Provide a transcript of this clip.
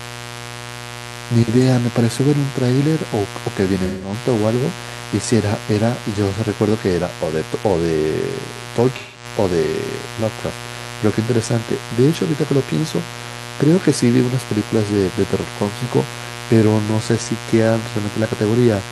Ni idea, me pareció ver un tráiler o, o que viene pronto o algo. Y si era, era, yo recuerdo que era o de, T- o de Tolkien o de Lovecraft. Pero qué interesante. De hecho, ahorita que lo pienso, creo que sí vi unas películas de, de terror cósmico, pero no sé si quedan realmente en la categoría.